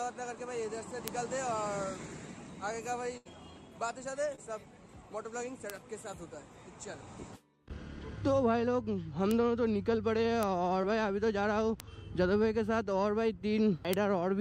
बात करके भाई इधर से निकलते और आगे का भाई बातें शादे सब मोटर ब्लॉगिंग सड़क के साथ होता है चलो तो भाई लोग हम दोनों तो निकल पड़े हैं और भाई अभी तो जा रहा हूँ जदव भाई के साथ और भाई तीन राइडर और